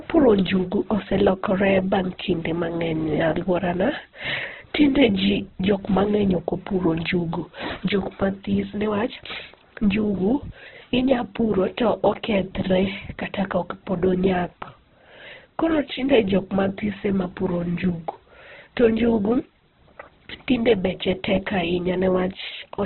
puro njugu oselokore bang' kinde mang'eny e aluorana. Tinde ji jok mang'eny ok opuro njugu, jok mathis ne wach njugu inyalo pur to okethre kata ka pod onyak koro tinde jok mathis ema puro njugu. To njugu tinde beche tek ahinya newach